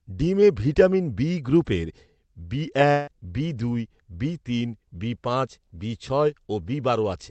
ডিমে vitamin B গ্রুপের B B দুই, বি তিন, বি পাঁচ, বি ছয় ও বি বারো আছে